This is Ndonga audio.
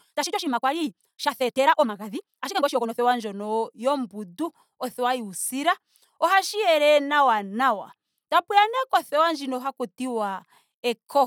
Tashiti oshinima kwali sha theetela omagadhi ashike ngele oweshi yogo nothewa ndjono yombundu. othewa yuusila ohashi yele nawa nawa. Takuya kothewa ndjono haku tiwa ekoha.